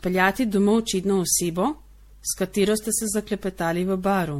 Odpeljati domov čedno osebo, s katero ste se zaklepetali v baru?